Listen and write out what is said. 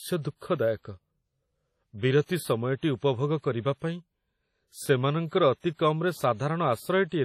ଦୃଶ୍ୟ ଦୁଃଖଦାୟକ। ବିରତି ସମୟଟି ଉପଭୋଗ କରିବା ପାଇଁ ସେମାନଙ୍କର ଅତି କମ୍‌ରେ ସାଧାରଣ ଆଶ୍ରୟଟିଏ